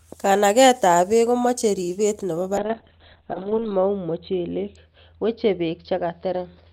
"Kanaketab beek komoche ripet nebo barak amun mou mochelek, weche beek chekaterem."